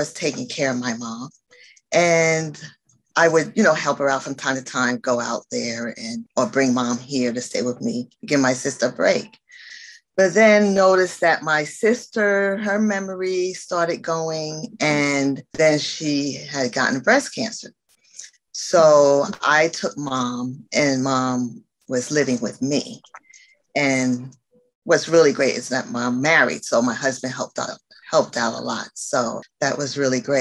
was taking care of my mom. And I would, you know, help her out from time to time, go out there and or bring mom here to stay with me, give my sister a break. But then noticed that my sister, her memory started going, and then she had gotten breast cancer. So I took mom, and mom was living with me. And what's really great is that mom married, so my husband helped out helped out a lot. So that was really